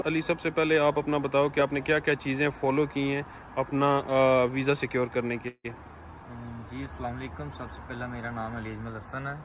अली सबसे पहले आप अपना बताओ कि आपने क्या क्या चीज़ें फ़ॉलो की हैं अपना वीज़ा सिक्योर करने के लिए जी असलकम सबसे पहला मेरा नाम अली अजमल हसन